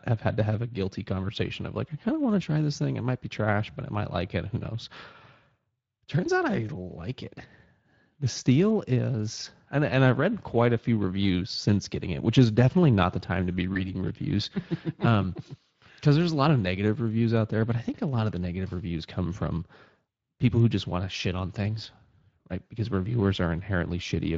have had to have a guilty conversation of like, I kind of want to try this thing. It might be trash, but I might like it. Who knows? Turns out I like it. The steel is, and and I read quite a few reviews since getting it, which is definitely not the time to be reading reviews. Um, because there's a lot of negative reviews out there, but I think a lot of the negative reviews come from people who just want to shit on things, right? Because reviewers are inherently shitty